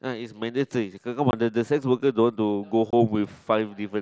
uh is mandatory the sex worker don't want to go home with five different